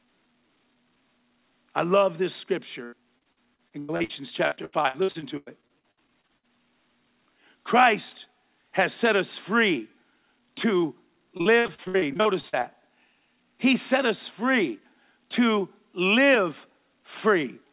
I love this scripture in Galatians chapter 5. Listen to it. Christ has set us free to live free. Notice that. He set us free to live free,